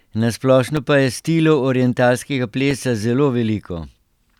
Na splošno pa je stilov orientalskega plesa zelo veliko.